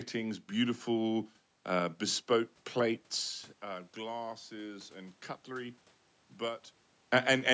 settings, beautiful uh, bespoke plates, uh, glasses, and cutlery, but and